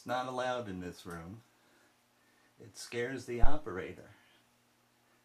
not allowed in this room. It scares the operator.